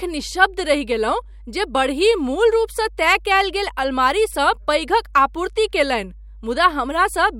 निःशब्द रहि गेलहुँ जे बड़ही मूल रूपसँ तय कयल गेल अलमारीसँ पैघक आपूर्ति कयलनि मुदा हमरासँ